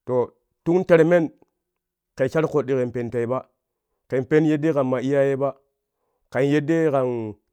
to tun termen kɛ shar koɗɗi kɛn pen tei ba kɛn pen yeddee kan ma iyayei ba kan yeddee kan